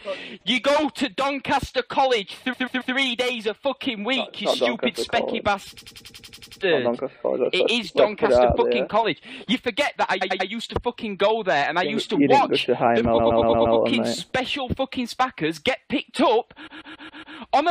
You go to Doncaster College three days a fucking week, not, you not stupid specky bastard. it is Doncaster fucking college. You forget that I used to fucking go there and I used to watch to the Melton, fucking mate. special fucking spackers get picked up on a